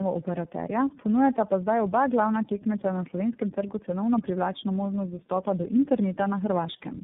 operaterja, ponujata pa zdaj oba glavna tekmeca na slovenskem trgu cenovno privlačno možnost dostopa do interneta na Hrvaškem.